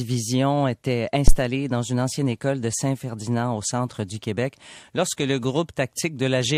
Division, était installé dans une ancienne école de Saint-Ferdinand au centre du Québec lorsque le groupe tactique de la